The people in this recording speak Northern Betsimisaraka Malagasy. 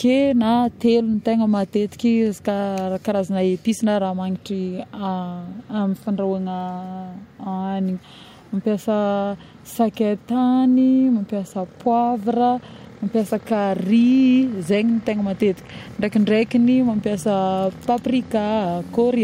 ake na telo na tegna matetiky izy ka karazagna épice na raha magnitry˂hesitation˃ amin'ny fandrahoagna˂hesitation˃ hagniny, mampiasa sakaitagny, mampiasa poivre, mampiasa carry, zegny no tegna matetika, ndraikindraiky mampiasa paprika,